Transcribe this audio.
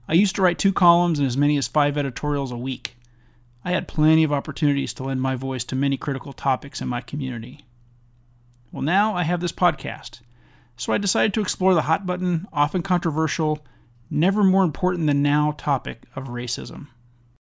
I used to write two columns and as many as five editorials a week. I had plenty of opportunities to lend my voice to many critical topics in my community. Well, now I have this podcast, so I decided to explore the hot button, often controversial, never more important than now topic of racism.